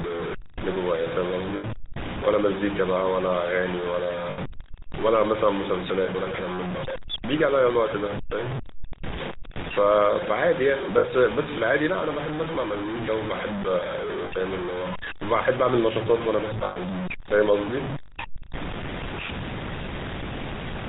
في اللي جوايا فاهم قصدي؟ ولا مزيكا بقى ولا أغاني ولا ولا مثلا مسلسلات ولا الكلام من ده خالص بيجي عليا الوقت ده فاهم؟ ف... فعادي يعني بس بس في العادي لا انا بحب اسمع مزيكا وبحب آه، يعني فاهم اللي هو بحب اعمل نشاطات وانا بسمع مزيكا فاهم قصدي